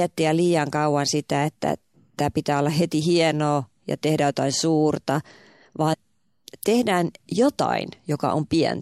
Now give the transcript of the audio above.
miettiä liian kauan sitä, että tämä pitää olla heti hienoa ja tehdä jotain suurta, vaan tehdään jotain, joka on pientä.